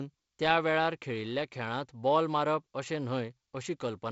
त्या वेळार खेळिल्ल्या खेळांत बॉल मारप अशें न्हय अशी कल्पना